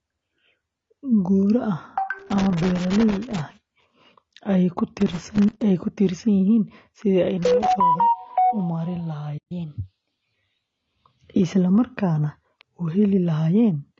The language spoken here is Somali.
guuraa ah ama beeraley ahi ay ku tiirsan yihiin sidii ay noloshooda u maareyn lahaayeen, isla markaana u heli lahaayeen